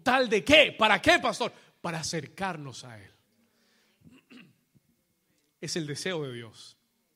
tal de qué, ¿para qué, pastor? Para acercarnos a Él. Es el deseo de Dios.